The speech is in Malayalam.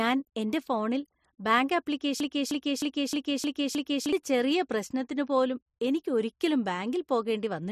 ഞാൻ എന്‍റെ ഫോണിൽ ബാങ്ക് ആപ്ലിക്കേഷൻ ഒരു ചെറിയ പ്രശ്നത്തിനു പോലും എനിക്ക് ഒരിക്കലും ബാങ്കിൽ പോകേണ്ടി